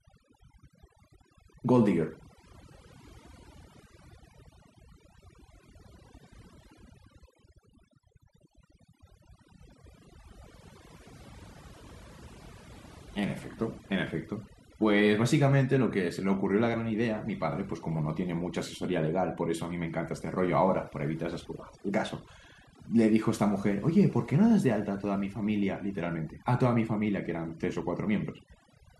Gold digger. En efecto, en efecto. Pues básicamente lo que se le ocurrió la gran idea, mi padre, pues como no tiene mucha asesoría legal, por eso a mí me encanta este rollo ahora, por evitar esas cosas. El caso, le dijo esta mujer, oye, ¿por qué no das de alta a toda mi familia, literalmente? A toda mi familia, que eran tres o cuatro miembros,